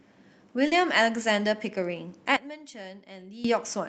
William Alexander Pickering Edmund Chen and Lee Yock Suan